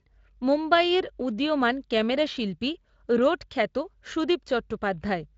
মুম্বইয়ের উদীয়মান ক্যামেরাশিল্পী, রোড খ্যাত, সুদীপ চট্টোপাধ্যায়